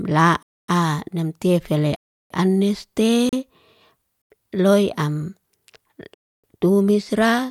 la'a. Lam tefele aneste, loy am tubis'ra,